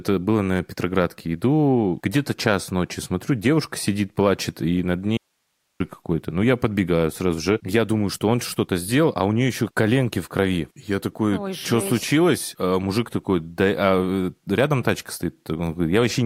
это было на Петроградке, иду где-то час ночи, смотрю, девушка сидит, плачет, и над ней мужик какой-то. Ну, я подбегаю сразу же. Я думаю, что он что-то сделал, а у нее еще коленки в крови. Я такой, что случилось? А мужик такой, да, а э, рядом тачка стоит. Он говорит, я вообще